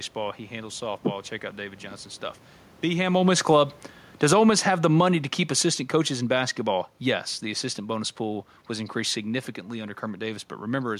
baseball. He handles softball. Check out David Johnson's stuff. Beham Ole Miss Club. Does Ole Miss have the money to keep assistant coaches in basketball? Yes, the assistant bonus pool was increased significantly under Kermit Davis. But remember as